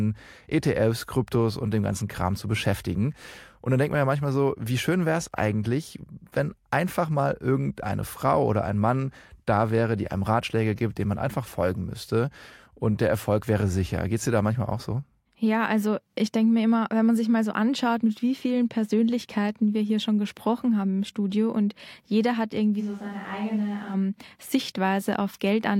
ETFs, Kryptos und dem ganzen Kram zu beschäftigen. Und dann denkt man ja manchmal so, wie schön wäre es eigentlich, wenn einfach mal irgendeine Frau oder ein Mann da wäre, die einem Ratschläge gibt, dem man einfach folgen müsste und der Erfolg wäre sicher. Geht es dir da manchmal auch so? Ja, also ich denke mir immer, wenn man sich mal so anschaut, mit wie vielen Persönlichkeiten wir hier schon gesprochen haben im Studio und jeder hat irgendwie so seine eigene ähm, Sichtweise auf Geldanlage